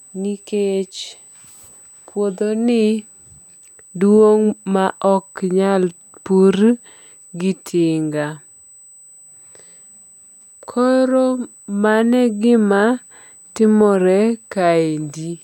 nikech puodho ni duong' ma ok nyal pur gi tinga. Koro mano e gima timore kaendi.